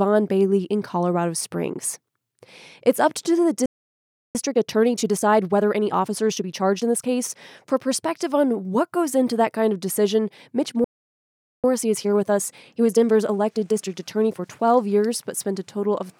Devon Bailey in Colorado Springs. It's up to the district attorney to decide whether any officers should be charged in this case. For perspective on what goes into that kind of decision, Mitch Morrissey is here with us. He was Denver's elected district attorney for 12 years, but spent a total of